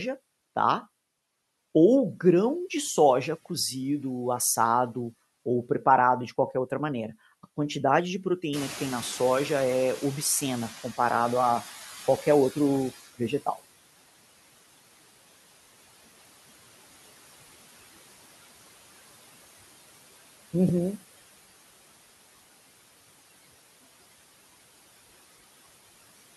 tá? Ou grão de soja cozido, assado ou preparado de qualquer outra maneira. A quantidade de proteína que tem na soja é obscena comparado a qualquer outro vegetal. Uhum.